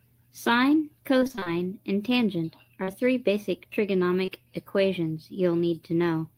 Sine, cosine and tangent are three basic trigonometric equations you'll need to know.